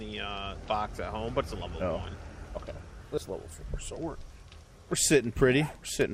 the uh, box at home, but it's a level oh. one. Okay, this level four, so we're we're sitting pretty. We're sitting